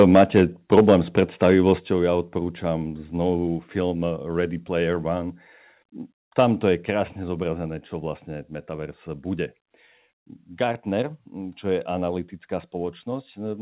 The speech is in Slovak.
máte problém s predstavivosťou, ja odporúčam znovu film Ready Player One. Tam to je krásne zobrazené, čo vlastne Metaverse bude. Gartner, čo je analytická spoločnosť, e,